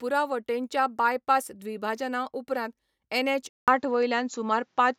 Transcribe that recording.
वटेनच्या bypass द्विभाजना उपरांत NH आठ वयल्यान सुमार पांचशीं